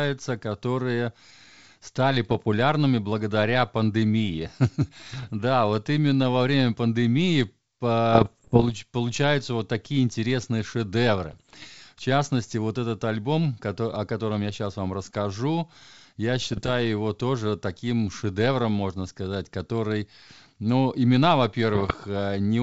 которые стали популярными благодаря пандемии. Да, вот именно во время пандемии получаются вот такие интересные шедевры. В частности, вот этот альбом, о котором я сейчас вам расскажу, я считаю его тоже таким шедевром, можно сказать, который ну, имена, во-первых, э, не